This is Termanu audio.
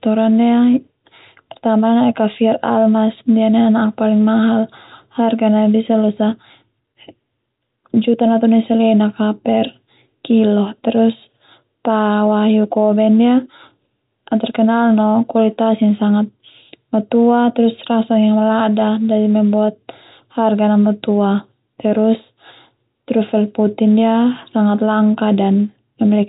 restoran ndia pertama ndia nade kalfius almas ndia ndia nana'ak paling mahal hargana bisa losa juta natun esa lenak a per kilo terus pa Wahyu Kobe ndia terkenal no kualitas yang sangat matua terus rasa yang malada jadi membuat harga na matua terus trofil putih ndia sangat langka dan memiliki